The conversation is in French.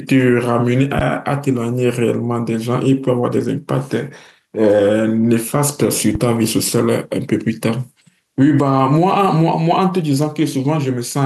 te ramener à, à t'éloigner réellement des gens et peut avoir des impacts euh, néfastes sur ta vie sociale un peu plus tard. Oui, bah, moi, en- moi, moi, en te disant que souvent je me sens